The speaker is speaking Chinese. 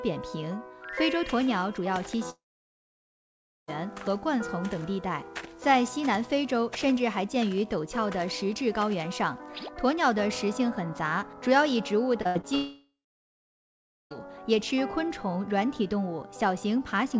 扁平。非洲鸵鸟主要栖息原和灌丛等地带。在西南非洲，甚至还建于陡峭的石质高原上。鸵鸟的食性很杂，主要以植物的茎主，也吃昆虫、软体动物、小型爬行